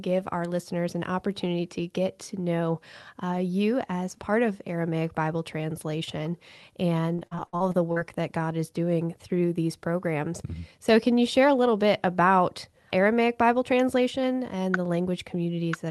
give our listeners an opportunity to get to know uh, you as part of Aramaic Bible translation and uh, all of the work that God is doing through these programs. Mm-hmm. So, can you share a little bit about Aramaic Bible translation and the language communities that